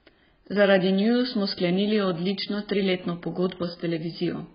Zaradi njiju smo sklenili odlično triletno pogodbo s televizijo.